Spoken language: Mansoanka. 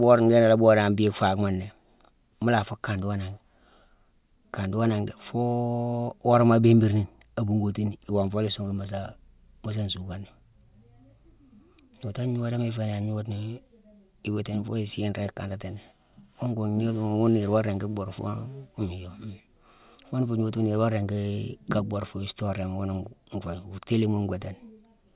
boode, ndééne a la boode an biigi faakma né. Mu la fu kando nangh, kando nangh dé foo worama abimbir ni, abuughatini, iwonfale isungh mu saa mu saa nsuukani. Gnootone ngnoodena iféé ni an gnoodena iwiitine fo isinré i kandatini. Wune wu gnoojuma ghune niir wo ringi bhuur foo niir wo ringi ka bhuur fuu istoriama ghune nféé fu thiilima ngwitine.